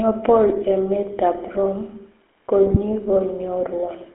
Paul emet tab Rome konyigonyorwon